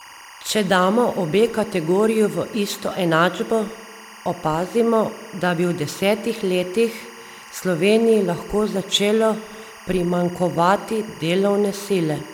Če damo obe kategoriji v isto enačbo, opazimo, da bi v desetih letih Sloveniji lahko začelo primanjkovati delovne sile.